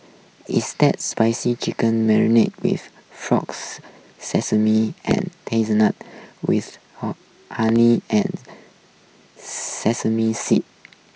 it's that spicy chicken marinated with frogs sesame and with honey and sesame seeds